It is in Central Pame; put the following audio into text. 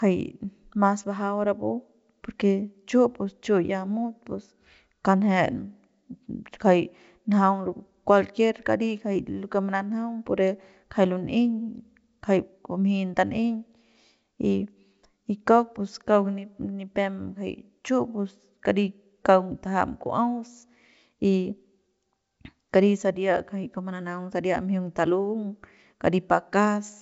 Kjai mas bajau rapu porque chu pus chu ya mut pus kanjet kjai njaung kualkier kari jay lo que mananjaung pore kjai lun'eiñ kjai bumjei ndan'eiñ y kauk pus kauk ni pem nipem jay chu kari kaung tajam kuoaus y kari saria kjay kua mananaung saria mjiung talung kari pakas